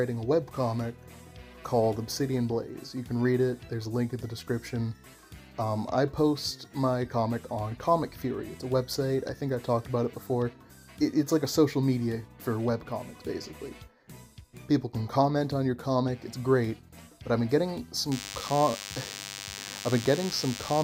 writing a webcomic called Obsidian Blaze. You can read it, there's a link in the description. Um, I post my comic on Comic Fury. It's a website, I think I talked about it before. It, it's like a social media for webcomics, basically. People can comment on your comic. It's great, but I've been getting some com- I've been getting some